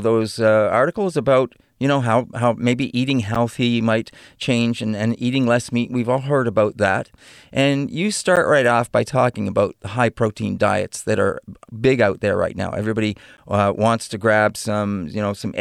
those uh, articles about you know how how maybe eating healthy might change and, and eating less meat we've all heard about that and you start right off by talking about high protein diets that are big out there right now everybody uh, wants to grab some you know some